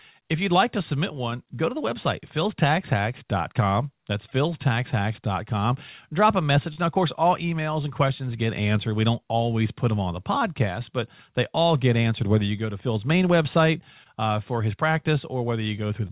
if you'd like to submit one, go to the website, philstaxhacks.com that's philstaxhacks.com. Drop a message. Now, of course, all emails and questions get answered. We don't always put them on the podcast, but they all get answered whether you go to Phil's main website uh, for his practice or whether you go through the